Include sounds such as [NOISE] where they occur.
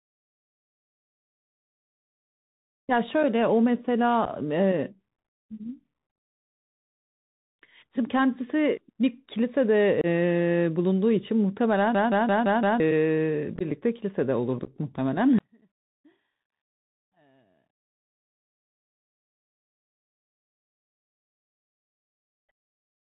Ya şöyle o mesela eee Şimdi kendisi bir kilisede e, bulunduğu için muhtemelen e, birlikte kilisede olurduk muhtemelen. [LAUGHS] E,